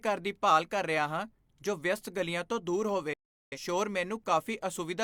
ਘਰ ਦੀ ਭਾਲ ਕਰ ਰਿਹਾ ਹਾਂ ਜੋ ਵਿਅਸਤ ਗਲੀਆਂ ਤੋਂ ਦੂਰ ਹੋਵੇ ਸ਼ੋਰ ਮੈਨੂੰ ਕਾਫ਼ੀ ਅਸੁਵਿਧਾਜਨਕ